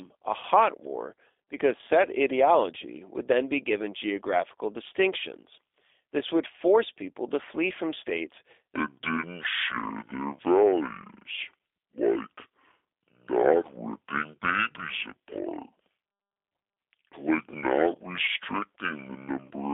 a hot war because said ideology would then be given geographical distinctions. This would force people to flee from states that didn't share their values, like not ripping babies apart, like not restricting the number